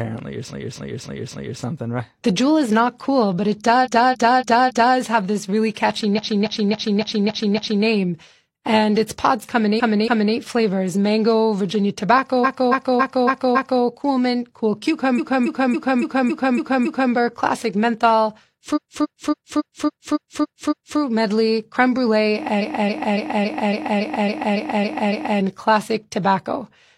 apparently, or something, right? The Juul is not cool, but it does have this really catchy name. And its pods come in eight flavors mango, Virginia tobacco, cool mint, cool cucumber, classic menthol, fruit medley, creme brulee, and classic tobacco.